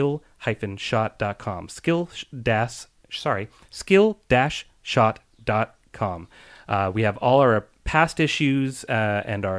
skill-shot.com. Skill-dash, sorry, skill-shot.com pinballcalendar.com. Uh, we have all our past issues uh, and our